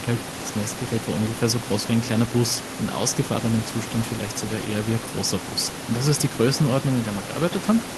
Das Messgerät war ungefähr so groß wie ein kleiner Bus. In ausgefahrenem Zustand vielleicht sogar eher wie ein großer Bus. Und das ist die Größenordnung, in der wir gearbeitet haben.